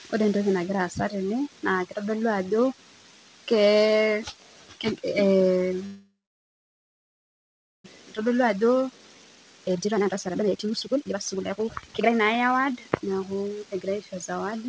ore entoki nagira aasa tene naa keitodolu ajo entito naa entasat en'da eidipa sukul egirai aishozawadi